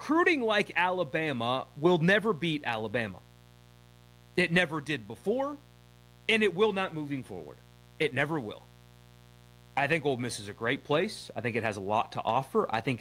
recruiting like Alabama will never beat Alabama. It never did before, and it will not moving forward. It never will. I think Ole Miss is a great place. I think it has a lot to offer. I think